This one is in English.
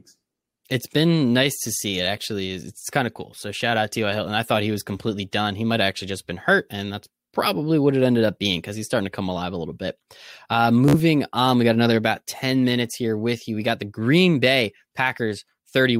weeks. It's been nice to see. It actually It's kind of cool. So shout out to you Hilton. I thought he was completely done. He might actually just been hurt, and that's probably what it ended up being because he's starting to come alive a little bit. Uh, moving on, we got another about 10 minutes here with you. We got the Green Bay Packers 31,